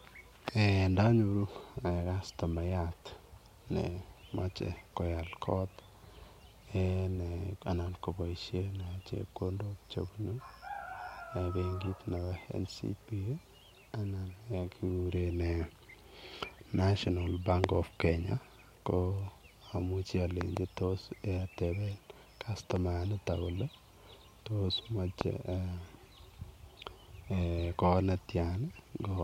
Eng ndanyoruu customayat nemachei koyaal koot eng ene anan kobaisheen chepkondook chebunuu benkiit nebo [national Bank of kenya] ii anan eeh kiguren [national bank of Kenya] ko amuchei alenjii tos tebeen customayaat nitoon kole tos machei koot netyaan ii ngo